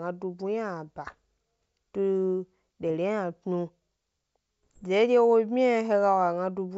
gna dye dubu yna ba tu dari yna tnu, de dye wo bmya yna he ga wo a gna dubu